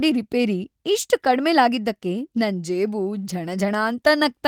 repair ಇಷ್ಟ್ ಕಡ್ಮೆಲ್ ಆಗಿದ್ದಕ್ಕೆ ನನ್‌ ಜೇಬು ಝಣಝಣಾಂತ ನಗ್ತಾ